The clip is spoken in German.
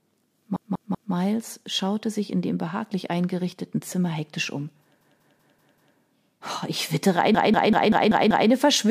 Miles schaute sich in dem behaglich eingerichteten Zimmer hektisch um. Oh, ich wittere eine Verschwörung,